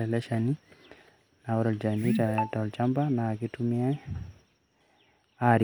ele shani, na ore olchani tolchamba na kitumiai